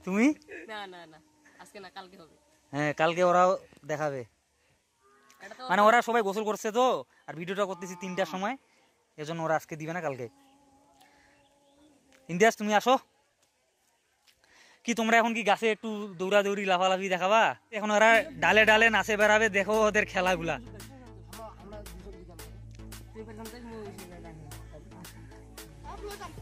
তুমি না না না আজকে না কালকে হবে হ্যাঁ কালকে ওরাও দেখাবে মানে ওরা সবাই গোসল করছে তো আর ভিডিওটা করতেছি তিনটার সময় এজন্য ওরা আজকে দিবে না কালকে ইন্দিয়াস তুমি আসো কি তোমরা এখন কি গাছে একটু দৌড়া দৌড়ি লাফালাফি দেখাবা এখন ওরা ডালে ডালে নাচে বেড়াবে দেখো ওদের খেলাগুলা